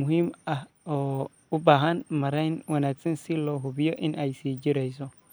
muhiim ah oo u baahan maarayn wanaagsan si loo hubiyo in ay sii jireyso.